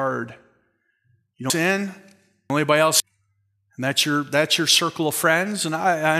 guard. You don't let anybody else in. And that's your, that's your circle of friends. And I, I